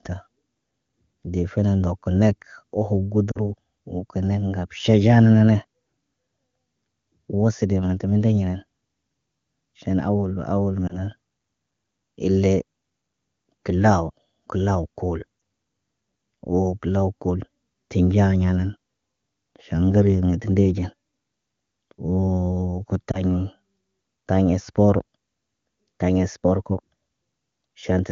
De fenen doko nek oho guduru wo kine ŋgab saɟa naane. Wosi dena tə mindeɲ yenen, ʃan awal ba awal gana, ile kilaw, kilaw koolo woo kilaw kulu. Tinɟa ɲenan, ʃan ŋgeri nə tə ndeeɟə woo kutaɲ taɲ esporo taɲ espor ko ʃaan tə